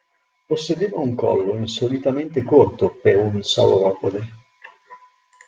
Possedeva un collo insolitamente corto per un sauropode.